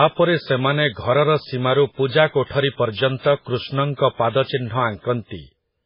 ତା'ପରେ ସେମାନେ ଘରର ସୀମାରୁ ପୂଜା କୋଠରୀ ପର୍ଯ୍ୟନ୍ତ କୃଷ୍ଣଙ୍କ ପାଦଚିହ୍ନ ଆଙ୍କନ୍ତି,